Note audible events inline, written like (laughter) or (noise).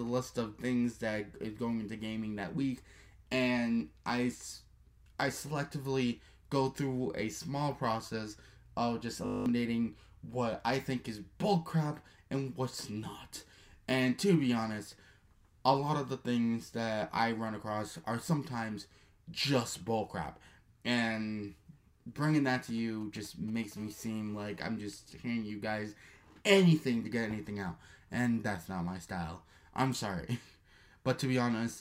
the list of things that is going into gaming that week, and I, I selectively go through a small process of just eliminating what I think is bullcrap and what's not. And to be honest, a lot of the things that I run across are sometimes just bullcrap. And bringing that to you just makes me seem like I'm just hearing you guys anything to get anything out. And that's not my style. I'm sorry. (laughs) but to be honest,